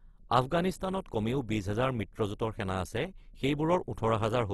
আফগানিস্তানত কমেও ২০ হাজাৰ মিত্ৰজোঁটৰ সেনা আছে; সেইবোৰৰ ১৮ হাজাৰ